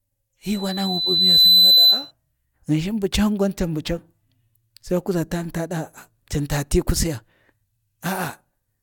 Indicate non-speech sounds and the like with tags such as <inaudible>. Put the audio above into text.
<hesitation> Ghinshin gwan bu cahun mun gwan can bu can, Sai wa kuʒa tani ta ɗaa u can tati kusiya <hesitation>